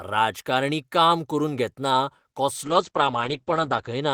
राजकारणी काम करून घेतना कसलोच प्रामाणिकपणां दाखयनात